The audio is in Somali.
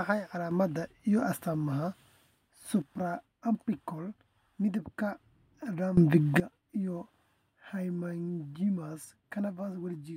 maxay calaamadaha iyo astaamaha supraumbilical midabka raphe-ga iyo hemangiomas cavernous wejiga?